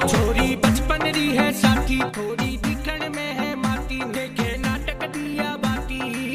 में है माटी देख